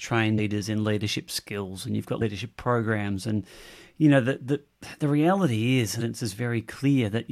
train leaders in leadership skills, and you've got leadership programs, and you know the the the reality is, evidence is very clear that